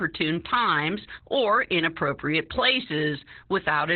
times or inappropriate places without